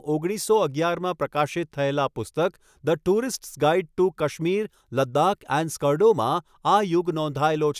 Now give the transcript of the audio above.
ઓગણીસસો અગિયારમાં પ્રકાશિત થયેલા પુસ્તક 'the tourists guide to Kashmir, Ladakh and Skardu' માં આ યુગ નોંધાયેલો